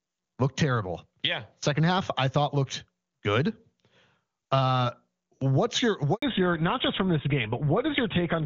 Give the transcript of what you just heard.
looked terrible. Yeah. Second half I thought looked good. Uh, what's your what is your not just from this game, but what is your take on